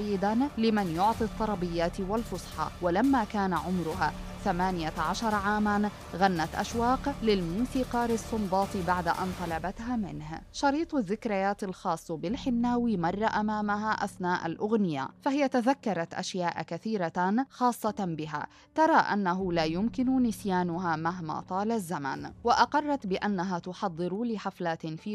جيدا لمن يعطي الطربيات والفصحى ولما كان عمرها 18 عاما غنت أشواق للموسيقار الصنباطي بعد أن طلبتها منه شريط الذكريات الخاص بالحناوي مر أمامها أثناء الأغنية فهي تذكرت أشياء كثيرة خاصة بها ترى أنه لا يمكن نسيانها مهما طال الزمن وأقرت بأنها تحضر لحفلات في